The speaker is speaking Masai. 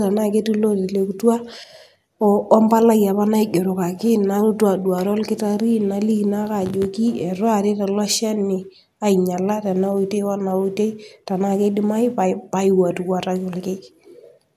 tenetii lotelekutua o empalai opa naigerokoki nalotu aduare olkitari ,naliki naake ajoki eitu aret ilo Shani ainyala tena oitoi we ena oitoi, tanake eidimayu naiwuatwuataki ilkeek.